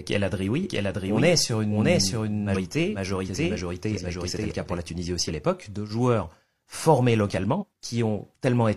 El Adrioui on est sur une majorité, une quasi-majorité, avec, et c'était le cas pour la Tunisie aussi l'époque, de joueurs formés localement qui ont tellement été